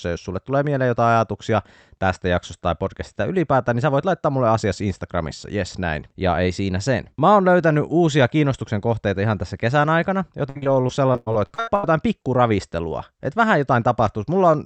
Jos sulle tulee mieleen jotain ajatuksia tästä jaksosta tai podcastista ylipäätään, niin sä voit laittaa mulle asiassa Instagramissa, yes näin, ja ei siinä sen. Mä oon löytänyt uusia kiinnostuksen kohteita ihan tässä kesän aikana, jotenkin on ollut sellainen olo, että kaipaa jotain pikkuravistelua, että vähän jotain tapahtuu. Mulla on